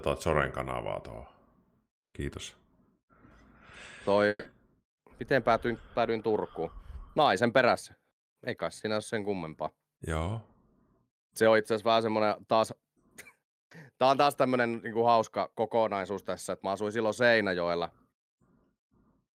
tuota Soreen kanavaa tuohon. Kiitos. Toi Miten päätyin, päädyin Turkuun? Naisen perässä. Ei kai siinä ole sen kummempaa. Joo. Se on itse asiassa vähän semmoinen taas... Tämä on taas tämmöinen niin kuin hauska kokonaisuus tässä, että mä asuin silloin Seinäjoella.